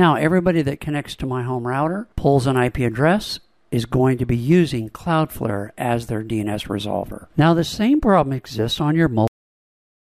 Now, everybody that connects to my home router, pulls an IP address, is going to be using Cloudflare as their DNS resolver. Now, the same problem exists on your mobile